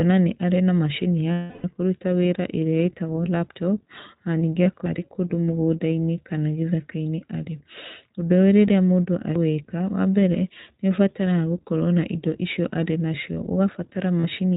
ngona nĩ arĩ na macini kũruta wĩra ĩrĩa ĩtagwo laptop, ona ningĩ akoneka tarĩ kũndũ mũgũnda-inĩ kana gĩthaka-inĩ arĩ. Ũndũ ũyũ rĩrĩa mũndũ kũwĩka, wa mbere nĩ ũbataraga gũkorwo na indo icio arĩ nacio, ũgabatara macini